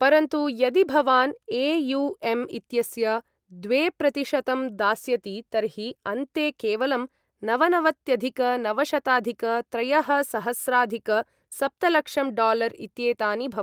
परन्तु यदि भवान् ए.यु.एम्. इत्यस्य द्वेप्रतिशतम् दास्यति तर्हि अन्ते केवलं नवनवत्यधिक नवशताधिक त्रयःसहस्राधिक सप्तलक्षं डालर् इत्येतानि